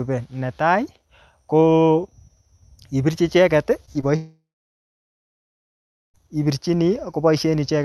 Netai ko ipirchi icheget iboisien ipirchini koboisien icheget